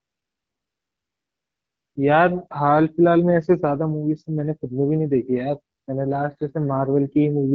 यार हाल फिलहाल में ऐसे ज्यादा मूवीज तो मैंने खुद में भी नहीं देखी यार मैंने लास्ट ऐसे मार्वल की ही मूवीज